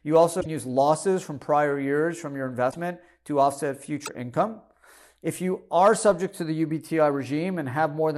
You also use losses from prior years from your investment to offset future income. If you are subject to the UBTI regime and have more